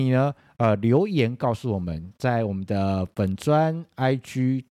你呢，呃，留言告诉我们，在我们的粉砖、IG